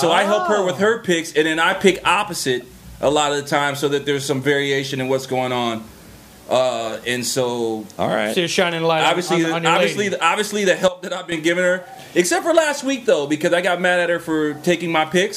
so oh. I help her with oh. her picks, and then I pick opposite a lot of the time so that there's some variation in what's going on. Uh, and so, all right. So you're shining light. Obviously, on, on obviously, lady. obviously, the help that I've been giving her, except for last week though, because I got mad at her for taking my picks.